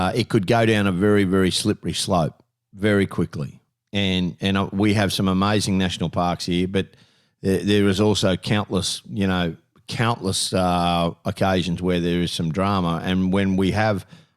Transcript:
it could go down a very, very slippery slope very quickly. And and uh, we have some amazing national parks here, but there is also countless, you know, countless uh, occasions where there is some drama. And when we have